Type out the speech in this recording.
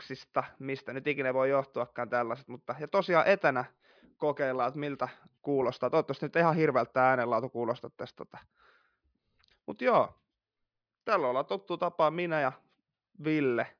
mistä nyt ikinä voi johtuakaan tällaiset. Mutta, ja tosiaan etänä kokeillaan, että miltä kuulostaa. Toivottavasti nyt ihan hirveältä äänenlaatu kuulostaa tästä. Tota. Mutta joo, tällä ollaan tottu tapaa minä ja Ville